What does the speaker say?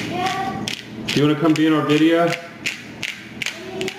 do you want to come be in our video? Yeah.